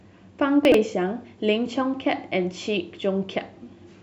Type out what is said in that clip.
Fang Guixiang Lim Chong Keat and Chew Joo Chiat